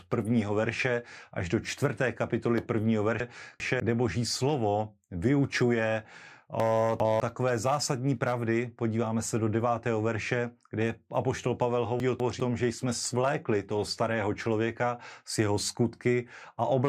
od prvního verše až do čtvrté kapitoly prvního verše, kde boží slovo vyučuje uh, o, takové zásadní pravdy. Podíváme se do devátého verše, kde apoštol Pavel hovoří o tom, že jsme svlékli toho starého člověka s jeho skutky a